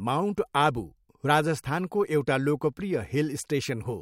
Mount Abu राजस्थानको एउटा लोकप्रिय हिल स्टेसन हो।